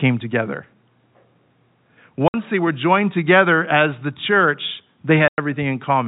came together. Once they were joined together as the church, they had everything in common.